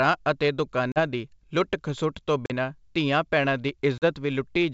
ਘਰਾਂ ਅਤੇ ਦੁਕਾਨਾਂ ਦੀ ਲੁੱਟ-ਖਸੁੱਟ ਤੋਂ ਬਿਨਾਂ ਧੀਆਂ-ਭੈਣਾਂ ਦੀ ਇੱਜ਼ਤ ਵੀ ਲੁੱਟੀ